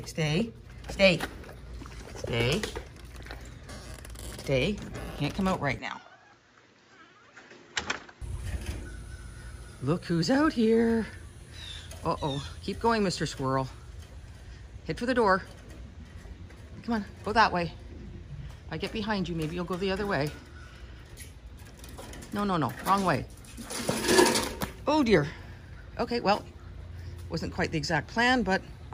stay, stay, stay, stay. Can't come out right now. Look who's out here. Uh-oh. Keep going, Mr. Squirrel. Head for the door. Come on, go that way. If I get behind you, maybe you'll go the other way. No, no, no, wrong way. Oh dear. Okay, well, wasn't quite the exact plan, but